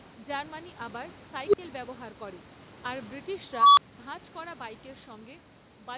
Germany আবার cycle ব্যবহার করে, আর ব্রিটিশরা ভাঁজ করা বাইকের সঙ্গে